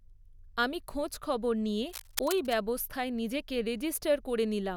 আমি খোঁজখবর নিয়ে ওই ব্যবস্থায় নিজেকে রেজিস্টার করে নিলাম।